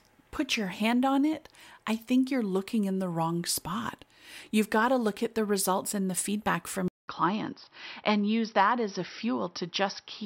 put your hand on it, I think you're looking in the wrong spot. You've got to look at the results and the feedback from your clients and use that as a fuel to just keep